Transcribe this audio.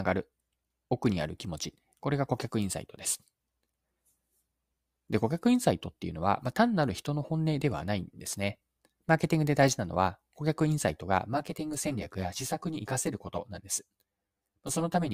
がる奥にある気持ち。これが顧客インサイトです。で、顧客インサイトっていうのは、まあ、単なる人の本音ではないんですね。マーケティングで大事なのは、顧客インサイトがマーケティング戦略や施策に活かせることなんです。そのために